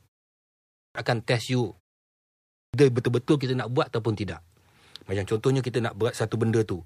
akan test you whether betul-betul kita nak buat ataupun tidak. Macam contohnya kita nak buat satu benda tu.